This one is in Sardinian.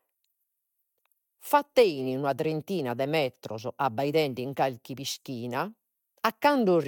Fattein una trentina de metros abbaidende in carchi pischina a cando